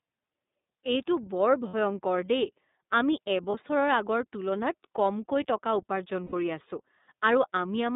এইটো বৰ ভয়ংকৰ দেই! আমি এবছৰৰ আগৰ তুলনাত কমকৈ টকা উপাৰ্জন কৰি আছো আৰু আমি